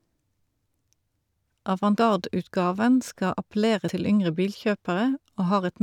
Avantgarde-utgaven skal appellere til yngre bilkjøpere og har et